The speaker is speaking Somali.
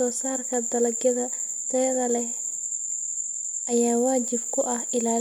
wax-soo-saarka dalagyada tayada leh ayaa waajib ku ah